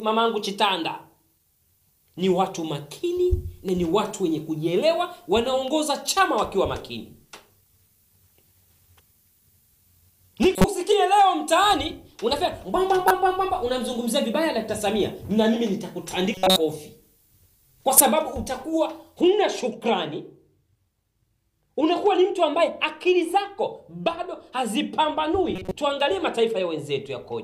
mamangu Chitanda, ni watu makini na ni watu wenye kujielewa, wanaongoza chama wakiwa makini. Nikusikie leo mtaani unafanya bamba bamba bamba, unamzungumzia vibaya Dakta Samia, na mimi nitakutandika kofi kwa sababu utakuwa huna shukrani unakuwa ni mtu ambaye akili zako bado hazipambanui tuangalie mataifa ya wenzetu yakoje